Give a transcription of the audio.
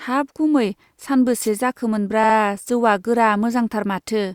हाब गुमै सानबोसे जाखोमोनब्रा जौवा गोरा मोजांथार माथो.